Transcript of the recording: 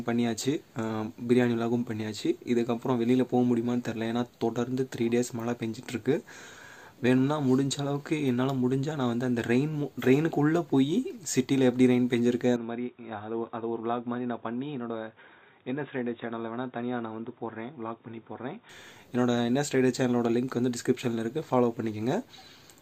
பண்ணியாச்சு பிரியாணி விலாகும் பண்ணியாச்சு இதுக்கப்புறம் வெளியில் போக முடியுமான்னு தெரில ஏன்னா தொடர்ந்து த்ரீ டேஸ் மழை பெஞ்சிட்ருக்கு வேணும்னா முடிஞ்ச அளவுக்கு என்னால் முடிஞ்சால் நான் வந்து அந்த ரெயின் ரெயினுக்குள்ளே போய் சிட்டியில் எப்படி ரெயின் பெஞ்சிருக்கு அந்த மாதிரி அதை அதை ஒரு விளாக் மாதிரி நான் பண்ணி என்னோடய என்எஸ் ரைடர் சேனலில் வேணால் தனியாக நான் வந்து போடுறேன் விளாக் பண்ணி போடுறேன் என்னோடய என்எஸ் ரைடர் சேனலோட லிங்க் வந்து டிஸ்கிரிப்ஷனில் இருக்குது ஃபாலோ பண்ணிக்கோங்க